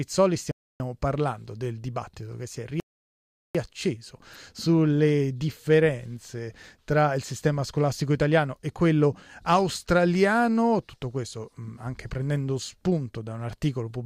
Rizzoli stiamo parlando del dibattito che si è riacceso sulle differenze tra il sistema scolastico italiano e quello australiano. Tutto questo mm, anche prendendo spunto da un articolo